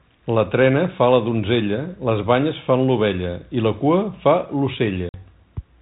La trena fa la donzella, les banyes fan l'ovella i la cua fa l'ocella.